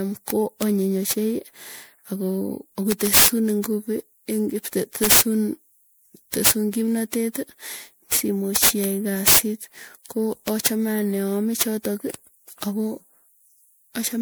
ko anyiny ochei. Ako tesun inguvui eng tesun kipnoteti simuuch iai kasiit ko, ko achame anee aaame chotoki ako